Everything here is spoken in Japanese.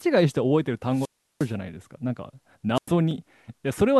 して覚えてる単ゃないですか。なんか謎に。いや、それは